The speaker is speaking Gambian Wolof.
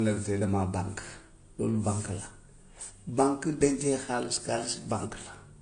la ne tey damaa bànk, loolu bànk la. Banque dencee xaalis xaalis banque la,